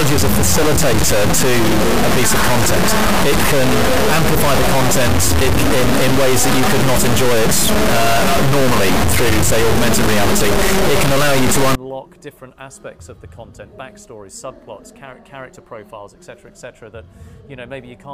as a facilitator to a piece of content. It can amplify the content in, in ways that you could not enjoy it uh, normally through, say, augmented reality. It can allow you to unlock different aspects of the content, backstories, subplots, char character profiles, etc., etc., that you know maybe you can't